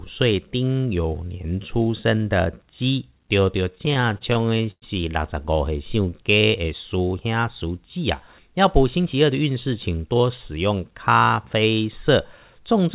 岁丁酉年出生的鸡，丢丢正冲的是六十五，是上鸡的叔兄叔鸡啊。要补星期二的运势，请多使用咖啡色。众